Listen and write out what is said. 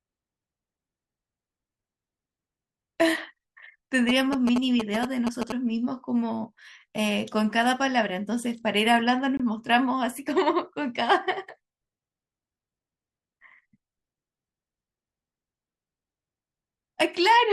Tendríamos mini videos de nosotros mismos como eh, con cada palabra. Entonces, para ir hablando nos mostramos así como con cada... ¡Ah, claro!